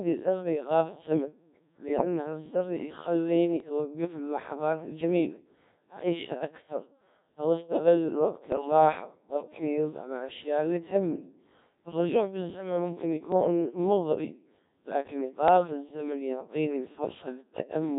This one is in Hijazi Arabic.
زر لايقاف الزمن لان هالزر يخليني اوجف اللحظات الجميلة أعيشها أكثر او أستغل الوقت للراحة والتركيز على الأشياء اللي تهمني الرجوع بالزمن ممكن يكون مغري. لكن ايقاف الزمن يعطيني الفرصة للتأمل